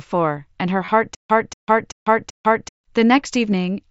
before, and her heart The next evening,